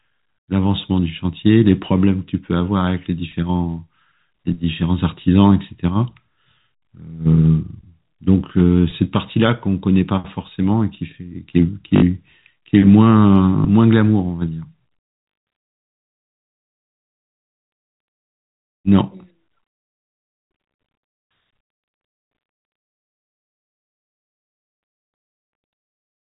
l'avancement du chantier, les problèmes que tu peux avoir avec les différents, les différents artisans, etc. Euh, donc, euh, cette partie-là qu'on ne connaît pas forcément et qui fait, qui est, qui est- qui est moins, moins glamour, on va dire. Non.